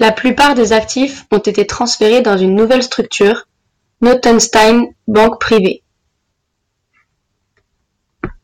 La plupart des actifs ont été transférés dans une nouvelle structure, Notenstein banque privée.